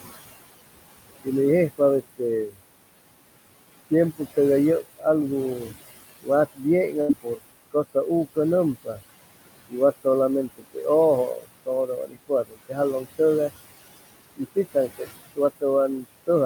yeni jejpap este tiempu tʉgay yʉp algu wat bien'am porque cosa ucʉnʉmpa y wat solamente te ʉʉjʉ todo ʉnipʉjaypaam te jalʉŋtʉgay y pictzaŋ tep wa tʉwan tʉjam